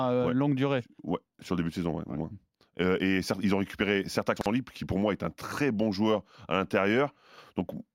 euh, longue durée. Ouais, sur le début de saison, ouais, euh, et ils ont récupéré certains en libre, qui pour moi est un très bon joueur à l'intérieur. Donc